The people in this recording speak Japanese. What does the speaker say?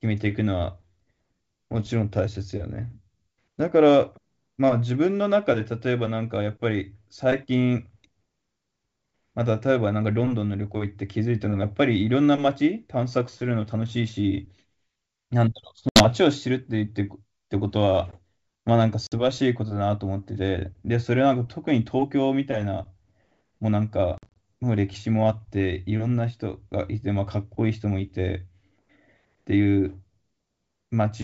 決めていくのはもちろん大切よね。だから、まあ自分の中で例えばなんかやっぱり最近、まあ、例えばなんかロンドンの旅行行って気づいたのがやっぱりいろんな街探索するの楽しいし、なんだろう、そ街を知るって言ってこ、ってことは、まあなんか素晴らしいことだなと思ってて、で、それはなんか特に東京みたいな、もうなんか、もう歴史もあって、いろんな人がいて、まあかっこいい人もいてっていう街